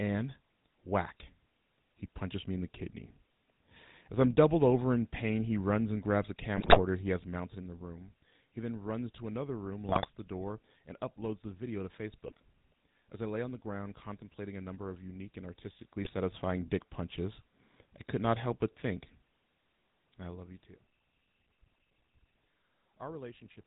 and Whack. He punches me in the kidney. As I'm doubled over in pain, he runs and grabs a camcorder he has mounted in the room. He then runs to another room, locks the door, and uploads the video to Facebook. As I lay on the ground contemplating a number of unique and artistically satisfying dick punches, I could not help but think, I love you too. Our relationship